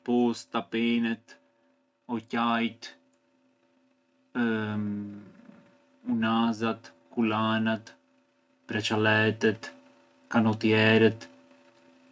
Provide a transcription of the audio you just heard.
këpucët, tapinet, oqajt unazat, kulanat, braçaletet, kanotjerët.